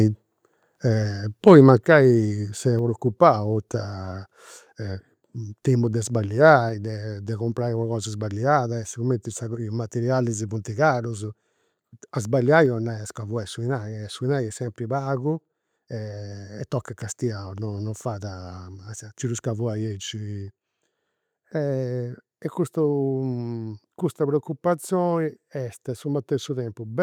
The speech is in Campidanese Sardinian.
Poi mancai seu preocupau poita timu de sballiai, de comporai una cosa sballiada. E sigumenti sa prima is materialis funt carus, a sballiai 'olit nai a scavuai su dinai, e su 'inai est sempri pagu e tocat castiau, non fait a nci ddu scavuai aici. E custu, custa preocupazioni est su matessu tempus